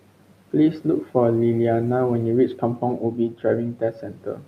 please look for Liliana when you reach Kampong Ubi Driving Test Centre